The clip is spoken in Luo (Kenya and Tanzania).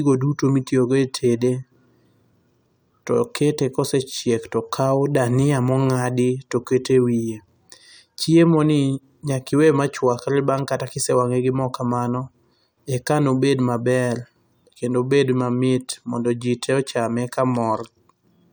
gigo duto mitiyogo e tede. To okete kosechiek to okaw dania mong'adi to oket ewiye. Chiemoni nyaka iwe machuakre bang' kata ka isewang'e gi mo kamano, eka nobed maber kendo obed mamit mondo ji tee ochame kamor.